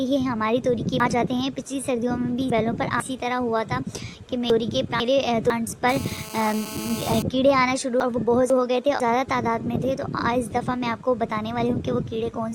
ही हमारी तोरी की बैलों पर आ जाते हैं पिछली सर्दियों में भी इसी तरह हुआ था कि मेरे तोरी के प्लांट्स पर कीड़े आना शुरू हो गए थे और वो बहुत ज़्यादा तादाद में थे तो इस दफ़ा मैं आपको बताने वाली हूँ कि वो कीड़े कौन